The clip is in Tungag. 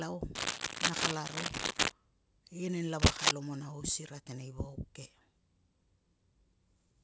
na kalaro igenen lava ka alomonaus ira tenei vauk ke.